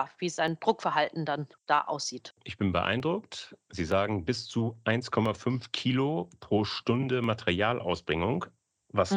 wie sein Druckverhalten dann da aussieht. Ich bin beeindruckt. Sie sagen bis zu 1,5 Kilo pro Stunde Materialausbringung, was mhm.